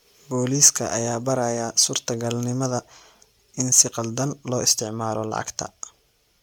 Booliska ayaa baaraya suurta galnimada in si khaldan loo isticmaalo lacagta.